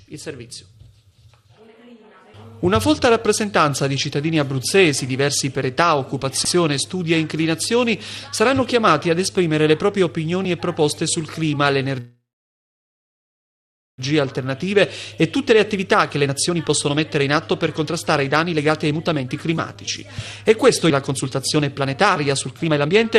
Il servizio. Una folta rappresentanza di cittadini abruzzesi, diversi per età, occupazione, studi e inclinazioni, saranno chiamati ad esprimere le proprie opinioni e proposte sul clima, le energie alternative e tutte le attività che le nazioni possono mettere in atto per contrastare i danni legati ai mutamenti climatici. E questo è la consultazione planetaria sul clima e l'ambiente